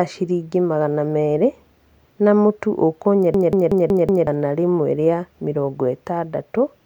ciringi magana merĩ, na mũtu ũkũnyendagĩria igana rĩmwe rĩa mĩrongo ĩtandatũ,